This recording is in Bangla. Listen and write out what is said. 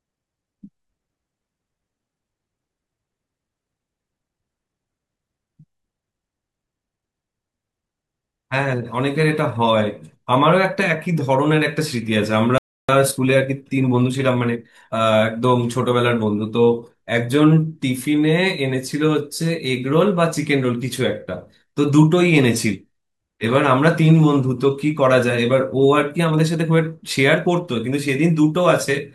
হ্যাঁ অনেকের এটা হয় আমারও একটা একই ধরনের একটা স্মৃতি আছে আমরা স্কুলে আর কি তিন বন্ধু ছিলাম মানে আহ, একদম ছোটবেলার বন্ধু তো একজন টিফিনে এনেছিল হচ্ছে এগ রোল বা চিকেন রোল কিছু একটা তো দুটোই এনেছিল এবার আমরা তিন বন্ধু তো কি করা যায় এবার ও আর কি আমাদের সাথে খুব শেয়ার করতো কিন্তু সেদিন দুটো আছে